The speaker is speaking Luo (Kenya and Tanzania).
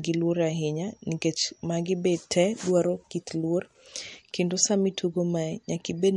gi luor ahinya niekch magi be te dwaro kit luor, kendo sama itugo mae nyaka ibed